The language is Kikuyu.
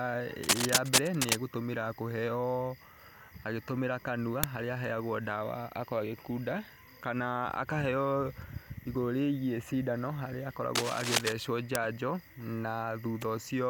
ya mbere nĩ egũtũmĩra kũheo agĩtũmĩra kanua, harĩa aheagwo ndawa akoragwo agĩkunda kana akaheo igũrũ rĩgiĩ cindano harĩa akoragwo agĩthecwo njanjo. Na thutha ũcio